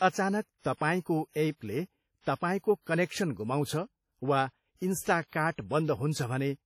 अचानक तपाईँको एपले तपाईँको कनेक्सन गुमाउँछ वा इन्स्टाकर्ट बन्द हुन्छ भने